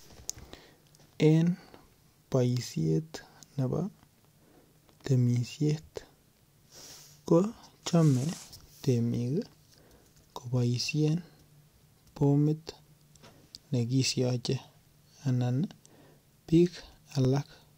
En boisiet nebo temisiet ko chome bik oleo bomit ne kisyoje anan bik akak